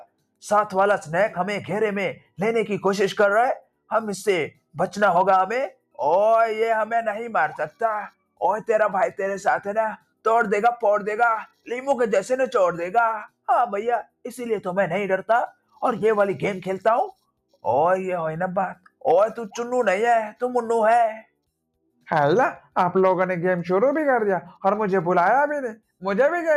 साथ वाला स्नैक हमें घेरे में लेने की कोशिश कर रहा है हम इससे बचना होगा हमें ओ ये हमें नहीं मार सकता ओ तेरा भाई तेरे साथ है ना तोड़ देगा पोड़ देगा लीमू के जैसे न छोड़ देगा हाँ भैया इसीलिए तो मैं नहीं डरता और ये वाली गेम खेलता हूँ ओ ये हो ना बात ओ तू चुन्नू नहीं है तू मुन्नू है हेल्ला आप लोगों ने गेम शुरू भी कर दिया और मुझे बुलाया भी नहीं मुझे भी गेम